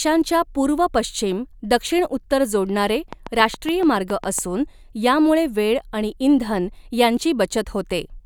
देशांच्या पूर्व पश्चिम दक्षिणउत्तर जोडणारे राष्ट्रीय मार्ग असून यामुळे वेळ आणि इंधन यांची बचत होते.